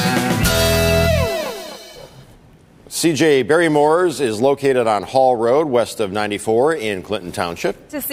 CJ Barrymore's is located on Hall Road, west of 94 in Clinton Township. To see